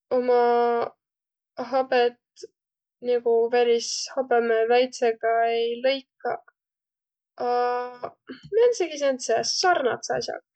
oma habet nigu peris habemeväitsega ei lõikaq, a määntsegi sääntse sarnadsõ as'agaq